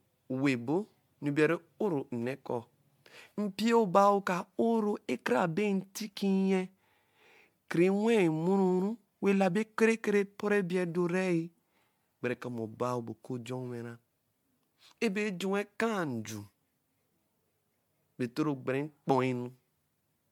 ewo ebo, onu biɛ na a-o rɛ nnɛ kɔɔ mpio baa ka o-ro ekarabe nhki nyɛ kin wɛi-nwuru ru, wɛ labi ekere-kere ɛpɔrɔ ebie dorɛi gbere kɔ mɛ obaa bɛ oku ojɔ nwɛ ra. Ɛbɛ jua akaa nju. bɛ toro nkpoi enu.